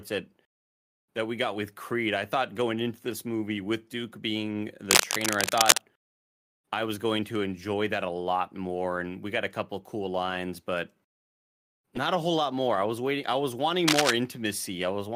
that that we got with Creed. I thought going into this movie with Duke being the trainer, I thought I was going to enjoy that a lot more. And we got a couple cool lines, but not a whole lot more. I was waiting. I was wanting more intimacy. I was